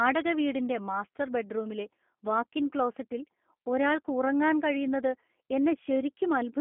വാടക വീടിന്‍റെ മാസ്റ്റർ ബെഡ്റൂമിലെ വാക്ക് ഇൻ ക്ലോസറ്റിൽ ഒരാൾക്ക് ഉറങ്ങാൻ കഴിയുന്നത് എന്നെ ശരിക്കും